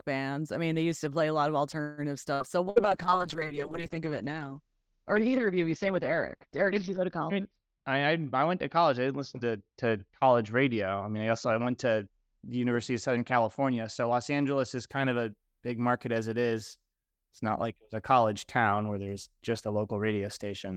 bands? I mean, they used to play a lot of alternative stuff. So what about college radio? What do you think of it now? Or either of you? You same with Eric. Eric, did you go to college? I, I I went to college. I didn't listen to to college radio. I mean, I also I went to the University of Southern California. So Los Angeles is kind of a big market as it is, it's not like it's a college town where there's just a local radio station.